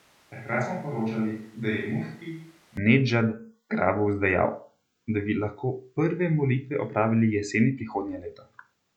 Takrat smo poročali, da je mufti Nedžad Grabus dejal, da bi lahko prve molitve opravili jeseni prihodnje leto.